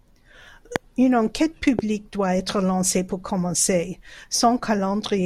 Une enquête publique doit être lancée pour commencer, sans calendrier